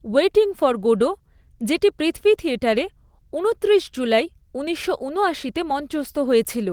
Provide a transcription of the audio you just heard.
Waiting for Godot, যেটি পৃথ্বী থিয়েটারে উনত্রিশ জুলাই উনিশশো উনআশিতে মঞ্চস্থ হয়েছিল।